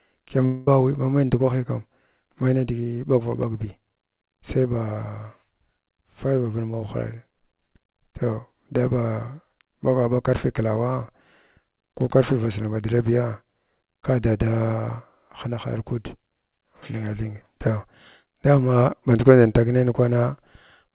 kiyanda ɓawi mamai ndukwahi kam mai nidigi ɓagvaɓagbi sai ba ah firviɗ mahwɗ toh daga ma ɓaga ɓag karfi klawa ko karfi vask mbaɗ da vabiya ka da ada ah hinahar kud hyəngahyəng toh dama mbats kwandatugnayinkwana